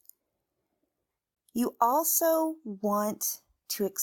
You also want to